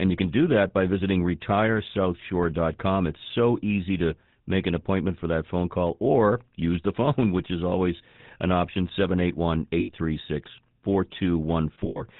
And you can do that by visiting retiresouthshore.com. It's so easy to make an appointment for that phone call or use the phone, which is always an option 781 836 4214.